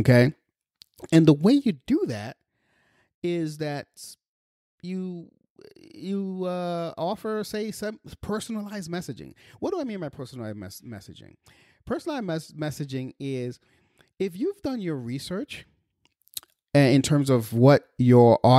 Okay, and the way you do that is that you you uh, offer, say, some personalized messaging. What do I mean by personalized mes- messaging? Personalized mes- messaging is if you've done your research uh, in terms of what your